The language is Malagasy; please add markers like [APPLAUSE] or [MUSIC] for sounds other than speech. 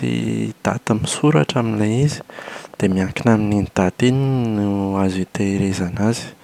[HESITATION] daty misoratra amin’ilay izy, dia miankina amin’iny daty iny no azo hitehirizana azy.